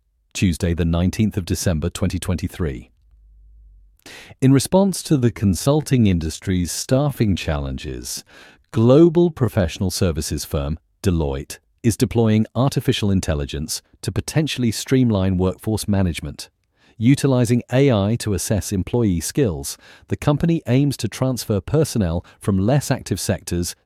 Tuesday, the 19th of December 2023. In response to the consulting industry's staffing challenges, global professional services firm Deloitte is deploying artificial intelligence to potentially streamline workforce management. Utilizing AI to assess employee skills, the company aims to transfer personnel from less active sectors